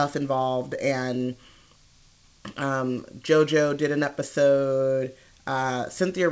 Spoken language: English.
involved. And um, JoJo did an episode. Uh, Cynthia